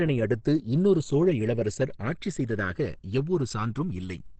அடுத்து இன்னொரு சோழ இளவரசர் ஆட்சி செய்ததாக எவ்வொரு சான்றும் இல்லை.